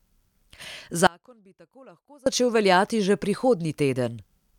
začel veljati že prihodnji teden.